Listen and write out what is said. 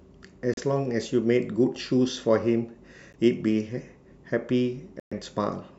as long as you made good shoes for him he'd be happy and smile